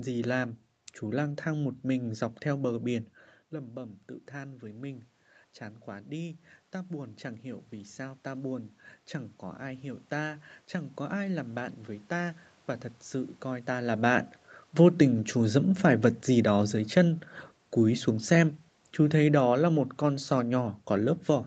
gì làm. Chú lang thang một mình dọc theo bờ biển, lẩm bẩm tự than với mình. Chán quá đi, ta buồn chẳng hiểu vì sao ta buồn, chẳng có ai hiểu ta, chẳng có ai làm bạn với ta và thật sự coi ta là bạn vô tình chú dẫm phải vật gì đó dưới chân cúi xuống xem chú thấy đó là một con sò nhỏ có lớp vỏ